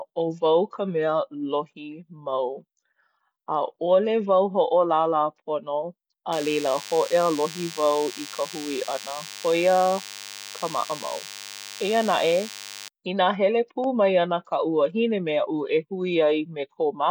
ʻo wau ka mea lohi mau. ʻAʻole wau hoʻolālā pono, a leila hōʻea lohi wau i ka hui ʻana. ʻO ia ka maʻamau. Eia naʻe inā hele pū mai ana kaʻu wahine me aʻu e hui ai me ko māua